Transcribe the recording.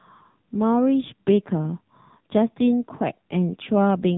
Maurice Baker Justin Quek and Chua Beng